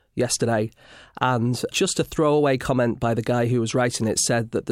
yesterday, and just a throwaway comment by the guy who was writing it said that the